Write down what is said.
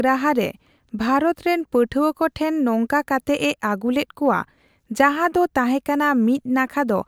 ᱱᱟᱜᱨᱟᱦᱟ ᱨᱮ ᱵᱷᱟᱨᱚᱛ ᱨᱮᱱ ᱯᱟᱹᱴᱷᱣᱟᱹ ᱠᱚ ᱴᱷᱮᱱ ᱱᱚᱝᱠᱟ ᱠᱟᱛᱮᱜ ᱮ ᱟᱹᱜᱩᱞᱮᱫ ᱠᱚᱣᱟ ᱡᱟᱦᱟ ᱫᱚ ᱛᱟᱦᱮ ᱠᱟᱱᱟ ᱢᱤᱫ ᱱᱟᱠᱷᱟ ᱫᱚ